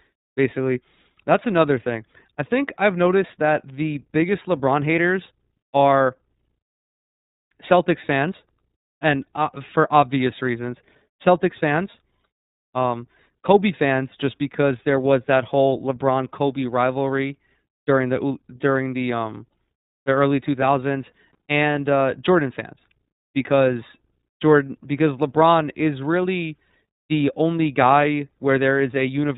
basically. That's another thing. I think I've noticed that the biggest LeBron haters are Celtics fans and uh, for obvious reasons. Celtics fans, um, Kobe fans, just because there was that whole LeBron Kobe rivalry during the during the um the early 2000s, and uh, Jordan fans, because Jordan because LeBron is really the only guy where there is a universal